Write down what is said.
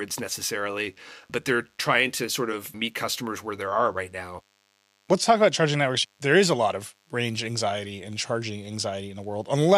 necessarily, but they're trying to sort of meet customers where there are right now. Let's talk about charging networks. There is a lot of range anxiety and charging anxiety in the world, unless